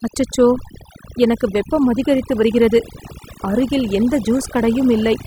அச்சச்சோ, எனக்கு வெப்பம் அதிகரித்து வருகிறது, அருகில் எந்த ஜூஸ் கடையும் இல்லை.